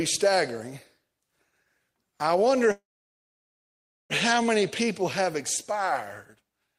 be staggering. I wonder how many people have expired